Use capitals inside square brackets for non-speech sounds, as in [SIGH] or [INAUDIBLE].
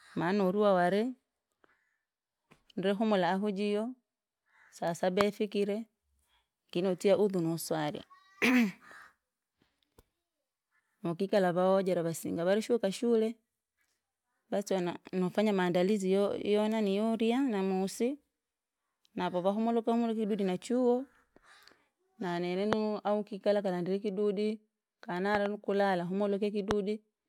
manoruwa wari, ndre humula atu jiyo, sasaba yafikire, kinotiya uzu naswrya, [NOISE] nokikala vawojera vasinga varishuka chule. Basi cho na- nofanya maandalizi yoyo naniliu yolia namusi, navo vahumuluke humuluke kidudi nachuo, nanininu au kikalakala ndiri kidudi, kanarinikulala humuluke kidudi,